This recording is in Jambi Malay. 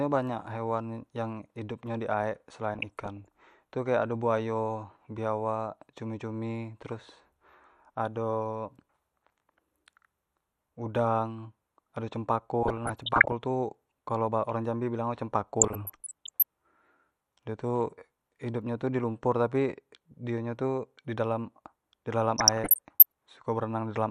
banyak hewan yang hidup di aek selain ikan, tu kek ado buayo, biawak, cumi-cumi, terus ado udang, ado cempakul, nah cempakul tu kalo orang jambi bilang tu cempakul, dio tu hidup dio tu lumpur tapi dio nyo tu di dalam-di dalam aek, suko berenang di dalam